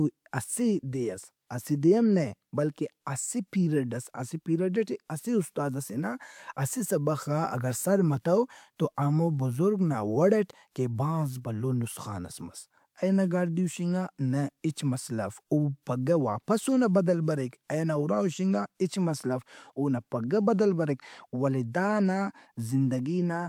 اسہ دے ئس، اسہ دے ہم نہ بلکہ اسہ پیرڈ ئس، اسہ پیرڈ ئٹے اسہ استاد ئسے نا اسہ سبخ آ اگہ سر متو تو ہمو بزرگ نا وڑاٹ کہ بھاز بھلو نسخان ئس مس۔ اینا گاڈی ہُشنگا نہ ہچ مسلہ اف اوپھگہ واپس اونا بدل بریک، اینا ہُر ہُشنگا ہچ مسلہ اف۔ اونا پھگہ بدل بریک۔ ولے دانا زندگی نا